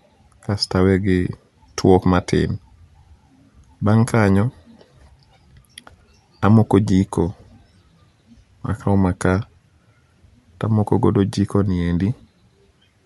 kasto awe gituo matin. Bang' kanyo amoko jiko, akao maka tamoko godo jiko niendi.